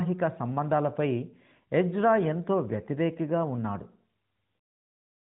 సంబంధాలపై ఎజ్రా ఎంతో వ్యతిరేకిగా ఉన్నాడు దేవుని